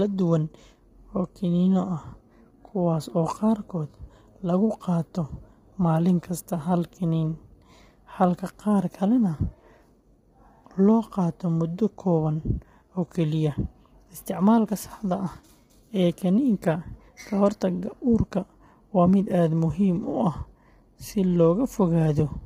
duwan oo kiniinno ah, kuwaas oo qaarkood lagu qaato maalin kasta hal kiniin, halka qaar kalena loo qaato muddo kooban oo keliya. Isticmaalka saxda ah ee kiniinka ka hortagga uurka waa mid aad muhiim u ah si looga fogaado